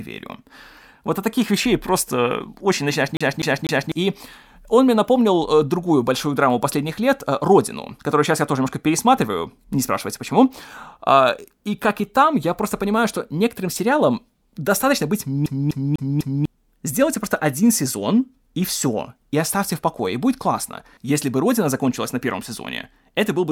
верю. Вот от таких вещей просто очень начинаешь и он мне напомнил э, другую большую драму последних лет э, «Родину», которую сейчас я тоже немножко пересматриваю, не спрашивайте почему. Э, и как и там, я просто понимаю, что некоторым сериалам достаточно быть мини. Сделайте просто один сезон, и все. И оставьте в покое, и будет классно. Если бы «Родина» закончилась на первом сезоне, это был бы